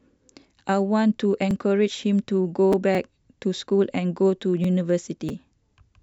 I want to encourage him to go back to school and go to university